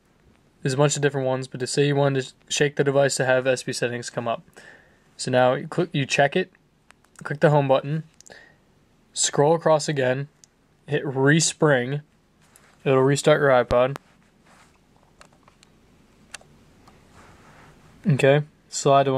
there's a bunch of different ones, but to say you wanted to shake the device to have SB settings come up. So now you, click, you check it, click the home button, scroll across again, hit respring, It'll restart your iPod. Okay, slide to